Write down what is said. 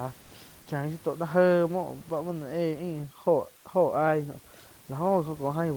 chá shiu tóh náh éh báh muo noh éh jóh oh ain nuam, lá oh gi oh kó ain borrego